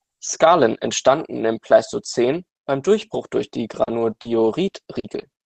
Skalen, entstanden im Pleistozän beim Durchbruch durch die Granodiorit-Riegel.